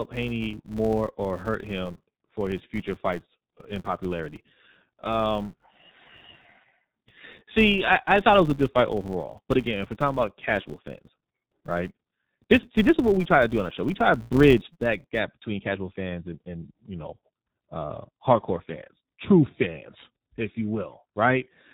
helped Haney more or hurt him for his future fights in popularity? Um See, I, I thought it was a good fight overall. But again, if we're talking about casual fans, right? This see, this is what we try to do on the show. We try to bridge that gap between casual fans and, and you know uh hardcore fans, true fans if you will, right?